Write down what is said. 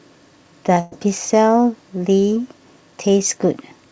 does Pecel Lele taste good